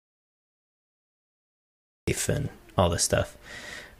life and all this stuff.